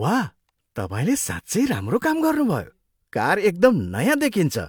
वाह! तपाईँले साँच्चै राम्रो काम गर्नुभयो। कार एकदम नयाँ देखिन्छ!